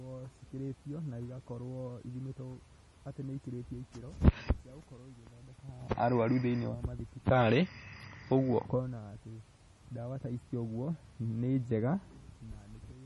cikĩrĩtio na igakorwo ithimĩtwo ati nĩikĩrĩtie ikĩro igĩthondeka arwaru thĩinĩ wa mathibitarĩ kũguo ũkona atĩ dawa ta ici ĩguo nĩ njega na nĩkĩo